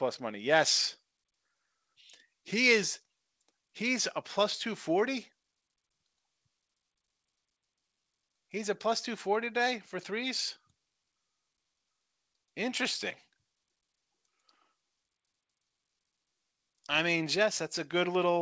plus money. Yes. He is he's a plus 240. He's a plus 240 today for threes. Interesting. I mean, Jess, that's a good little.